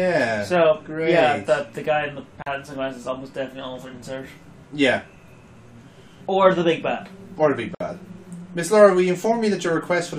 Yeah. So great. Yeah, the the guy in the patent glasses is almost definitely author insert. Yeah. Or the big bad. Or the big bad. Miss Laura, we inform you that your request for the